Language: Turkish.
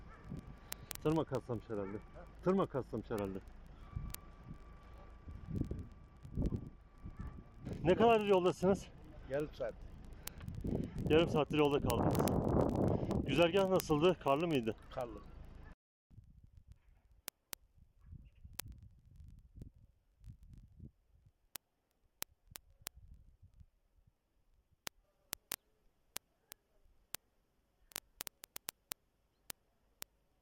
Tırma kaslamış herhalde. Tırma kaslamış herhalde. Ne kadardır yoldasınız? Yarım saat. Yarım saattir yolda kaldınız. Güzergah nasıldı? Karlı mıydı? Karlı.